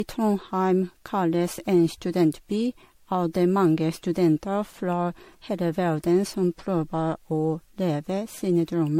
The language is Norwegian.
Trondheim kalles en studentby, er det mange studenter fra hele verden som prøver å leve sine drømmer.